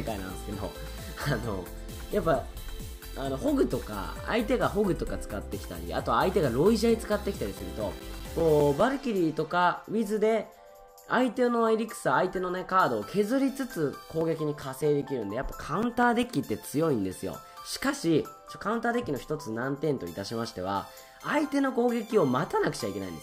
界なんですけど、あの、やっぱ、あの、ホグとか、相手がホグとか使ってきたり、あと相手がロイジャイ使ってきたりすると、こう、バルキリーとか、ウィズで、相手のエリクサ相手のね、カードを削りつつ攻撃に加勢できるんで、やっぱカウンターデッキって強いんですよ。しかし、カウンターデッキの一つ難点といたしましては、相手の攻撃を待たなくちゃいけないんで